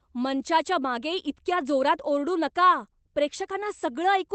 मंचाच्या मागे इतक्या जोरात ओरडू नका. प्रेक्षकांना सगळं ऐकू